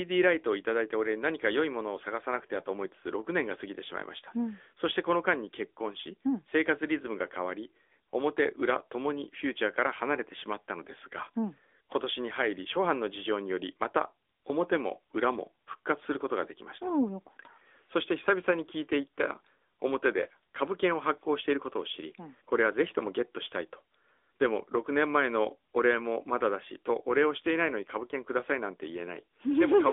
ライトを頂いた俺に何か良いものを探さなくてはと思いつつ6年が過ぎてしまいました、うん、そしてこの間に結婚し、うん、生活リズムが変わり表裏ともにフューチャーから離れてしまったのですが、うん、今年に入り初版の事情によりまた表も裏も復活することができました,、そして久々に聞いていった表で株券を発行していることを知り、これはぜひともゲットしたいとでも6年前のお礼もまだだしとお礼をしていないのに株券くださいなんて言えないでも株